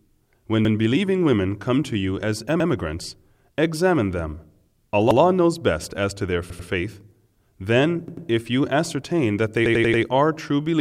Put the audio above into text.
when believing women come to you as emigrants, examine them. Allah knows best as to their faith. Then, if you ascertain that they are true